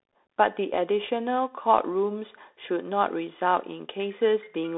but the additional court rooms should not result in cases being